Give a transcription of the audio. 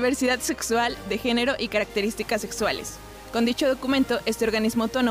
diversidad sexual, de género y características sexuales, con dicho documento, este organismo autónomo